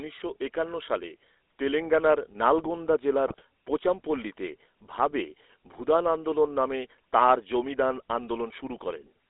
উনিশশো একান্ন সালে, তেলেঙ্গানার নালগোন্দা জেলার পোচামপল্লীতে, ভাবে, ভূদান আন্দোলন নামে তাঁর জমি দান আন্দোলন শুরু করেন।